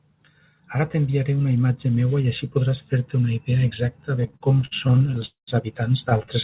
Ara t'enviaré una imatge meua i així podràs fer-te una idea exacta de com són els habitants d'altres